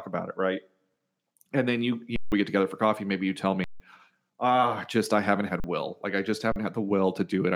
about it, right? And then you, you we get together for coffee. Maybe you tell me, ah, just I haven't had will. Like I just haven't had the will to do it.